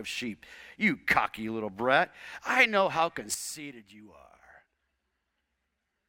of sheep? You cocky little brat. I know how conceited you are.